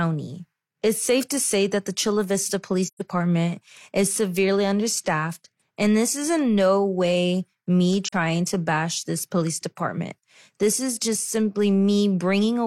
county. It's safe to say that the Chula Vista Police Department is severely understaffed, and this is in no way me trying to bash this police department. This is just simply me bringing